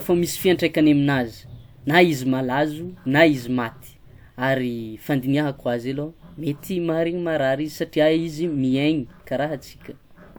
fa misy fiantraikany aminazy na izy malazo na izy maty ary fandinihako azy aloha mety maregny marary izy satria izy miegny kara atsika.